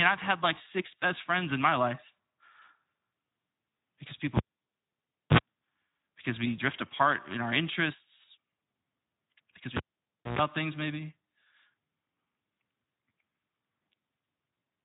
yet I've had like six best friends in my life because people because we drift apart in our interests, because we about things maybe.